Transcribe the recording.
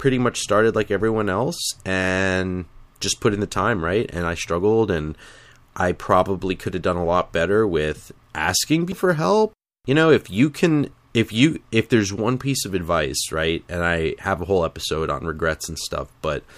pretty much started like everyone else and just put in the time, right? And I struggled and I probably could have done a lot better with asking people for help. You know, if you can if you if there's one piece of advice, right? And I have a whole episode on regrets and stuff, but